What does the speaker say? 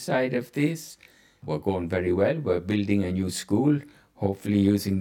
side of this. We're going very well. We're building a new school, hopefully, using